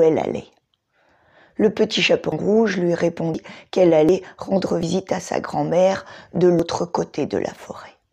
elle allait. Le petit chaperon rouge lui répondit qu'elle allait rendre visite à sa grand-mère de l'autre côté de la forêt.